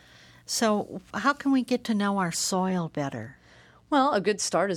So, how can we get to know our soil better? Well, a good start is